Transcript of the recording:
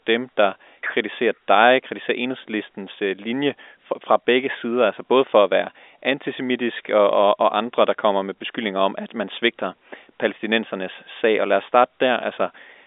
dem, der kritiserer dig, kritiserer enhedslistens øh, linje fra, fra begge sider, altså både for at være antisemitisk og, og, og andre, der kommer med beskyldninger om, at man svigter palæstinensernes sag. Og lad os starte der. Altså,